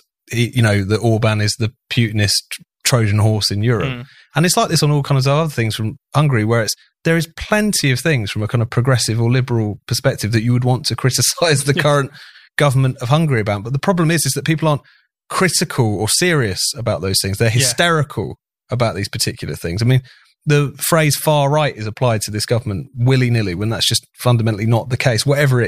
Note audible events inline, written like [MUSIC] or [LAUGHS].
you know that Orban is the Putinist Trojan horse in Europe. Mm. And it's like this on all kinds of other things from Hungary, where it's there is plenty of things from a kind of progressive or liberal perspective that you would want to [LAUGHS] criticize the current government of Hungary about. But the problem is, is that people aren't critical or serious about those things. They're hysterical yeah. about these particular things. I mean, the phrase far right is applied to this government willy nilly when that's just fundamentally not the case. Whatever it